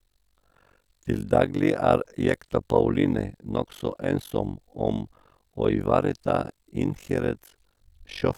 Til daglig er jekta "Pauline" nokså ensom om å ivareta Innherreds